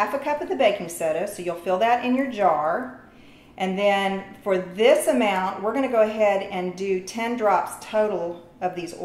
a cup of the baking soda. So you'll fill that in your jar. And then for this amount, we're going to go ahead and do 10 drops total of these